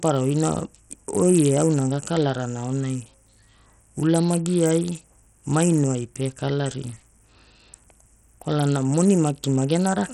maparara oina, oi e auna gakalarana aonai ulamagiai, mainoai pekalaria kwalana moni maki magena